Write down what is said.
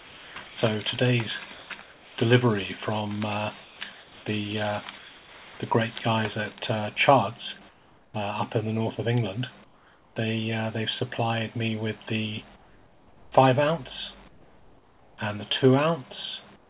So today's delivery from uh, the, uh, the great guys at uh, Chards uh, up in the north of England, they, uh, they've supplied me with the 5 ounce and the 2 ounce